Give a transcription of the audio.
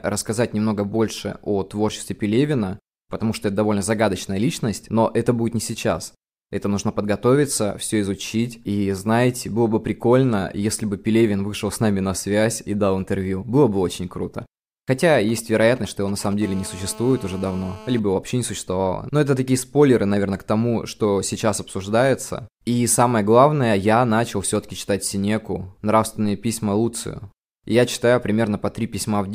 рассказать немного больше о творчестве Пелевина, потому что это довольно загадочная личность, но это будет не сейчас. Это нужно подготовиться, все изучить. И знаете, было бы прикольно, если бы Пелевин вышел с нами на связь и дал интервью. Было бы очень круто. Хотя есть вероятность, что его на самом деле не существует уже давно, либо вообще не существовало. Но это такие спойлеры, наверное, к тому, что сейчас обсуждается. И самое главное, я начал все-таки читать Синеку, нравственные письма Луцию. Я читаю примерно по три письма в